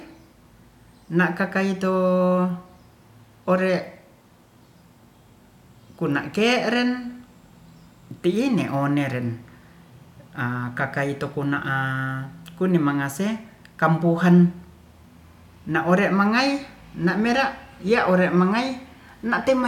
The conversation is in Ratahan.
na'kakaito ore kun'ke'ren ti'in one'ren a kakaito u'na a kuimanase kampuhan na'ore mangai na'merak ya'ore mangai nate